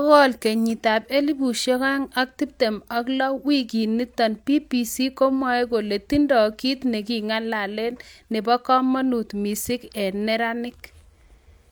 sokool 2016 wikit nito BBC komwae kole tindo kit neking'alalen nebo kamanut missing en neranik.